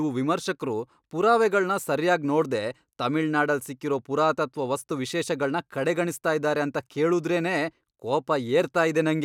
ವಿಮರ್ಶಕ್ರು ಪುರಾವೆಗಳ್ನ ಸರ್ಯಾಗ್ ನೋಡ್ದೆ ತಮಿಳ್ನಾಡಲ್ ಸಿಕ್ಕಿರೋ ಪುರಾತತ್ವ ವಸ್ತುವಿಶೇಷಗಳ್ನ ಕಡೆಗಣಿಸ್ತಾ ಇದಾರೆ ಅಂತ ಕೇಳುದ್ರೇನೇ ಕೋಪ ಏರ್ತಾ ಇದೆ ನಂಗೆ.